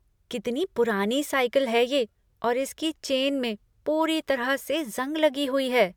कितनी पुरानी साइकिल है ये और इसकी चेन में पूरी तरह से जंग लगी हुई है।